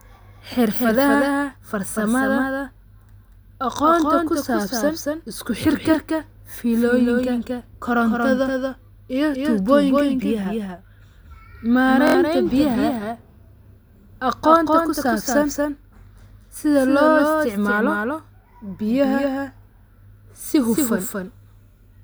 xirfadaha farsamadha aqoonta kusaabsan isku xirka filooyinka korontadha iyo tuboyinka biyaha. Maarenta biyaha aqoonta kusabsaan sidha loo isticmalo biyaha si hufaan .